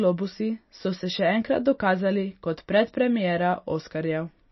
globusi so se še enkrat dokazali kot predpremiera oskarjev.